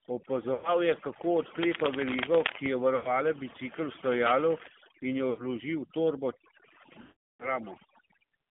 Opazoval je, kako odklepa verigo, ki je varovala bicikel v stojalu, in jo odloži v torbo ramo.